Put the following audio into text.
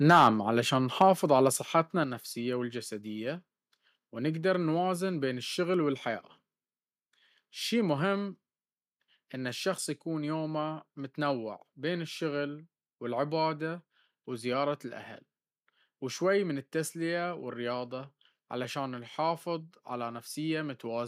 نعم، عشان نحافظ على صحتنا النفسية والجسدية ونقدر نوازن بين الشغل والحياة, شي مهم انه الشخص يكون يومه متنوع بين الششغل والعبادة وزيارة الأهل وشوي من التسلية والرياضة علشان يحافظ على نفسية متوازنة